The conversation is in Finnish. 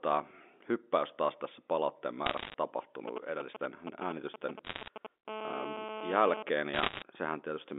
tota, hyppäys taas tässä palautteen määrässä tapahtunut edellisten äänitysten jälkeen, ja sehän tietysti